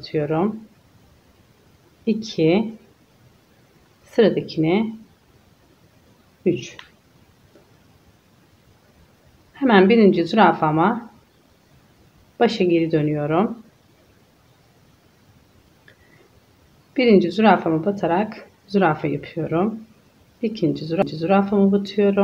batıyorum. 2 sıradakine 3 Hemen birinci zürafama başa geri dönüyorum. Birinci zürafamı batarak zürafa yapıyorum. İkinci zürafamı batıyorum.